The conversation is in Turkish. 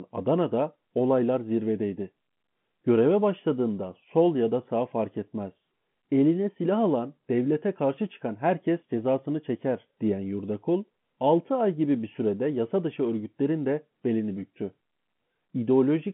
Adana'da olaylar zirvedeydi. Göreve başladığında sol ya da sağ fark etmez. Eline silah alan, devlete karşı çıkan herkes cezasını çeker diyen Yurdakul, 6 ay gibi bir sürede yasa dışı örgütlerin de belini büktü. İdeolojik